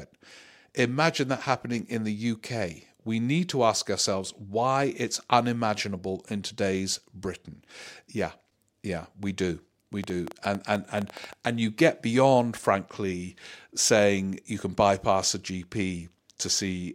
Imagine that happening in the UK. We need to ask ourselves why it's unimaginable in today's Britain. Yeah, yeah, we do we do and and and and you get beyond frankly saying you can bypass a gp to see